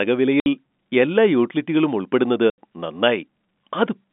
വിലയിൽ എല്ലാ യൂട്ടിലിറ്റികളും ഉൾപ്പെടുന്നത് നന്നായി. അത്